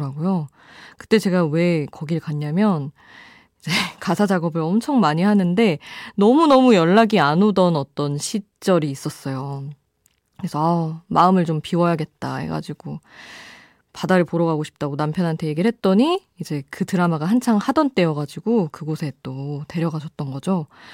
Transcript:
나더라고요. 그때 제가 왜 거길 갔냐면 네, 가사 작업을 엄청 많이 하는데 너무너무 연락이 안 오던 어떤 시절이 있었어요. 그래서 아, 마음을 좀 비워야겠다 해가지고 바다를 보러 가고 싶다고 남편한테 얘기를 했더니 이제 그 드라마가 한창 하던 때여가지고 그곳에 또 데려가셨던 거죠.